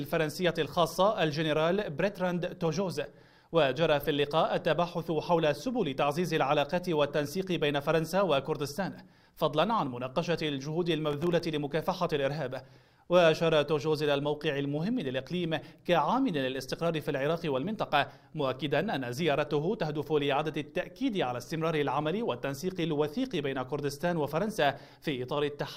الفرنسية الخاصة الجنرال بريتراند توجوز وجرى في اللقاء التباحث حول سبل تعزيز العلاقات والتنسيق بين فرنسا وكردستان فضلا عن مناقشة الجهود المبذولة لمكافحة الإرهاب وأشار توجوز إلى الموقع المهم للإقليم كعامل للاستقرار في العراق والمنطقة مؤكدا أن زيارته تهدف لإعادة التأكيد على استمرار العمل والتنسيق الوثيق بين كردستان وفرنسا في إطار التحالف